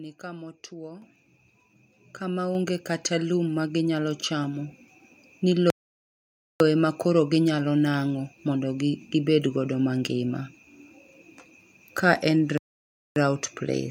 ni kama otuo, kama onge kata lum maginyalo chamo. Ni lowo ema koro ginyalo nang'o mondo gi, gibed godo mangima. Ka en drought place.